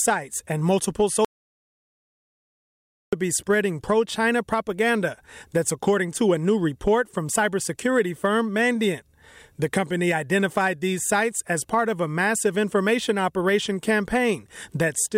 sites and multiple social to be spreading pro China propaganda. That's according to a new report from cybersecurity firm Mandiant. The company identified these sites as part of a massive information operation campaign that's still